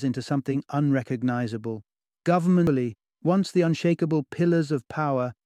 into something unrecognizable. Governments globally, once the unshakable pillars of power,